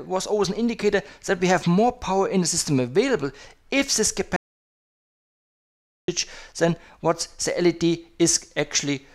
was always an indicator that we have more power in the system available if this capacitor voltage than what the LED is actually